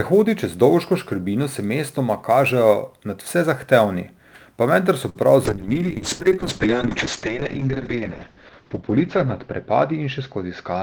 Prehodi čez Dolško škrbino se mestoma kažejo nadvse zahtevni, pa vendar so prav zanimivi in spretno speljani čez stene in grebene, po policah nad prepadi in še skozi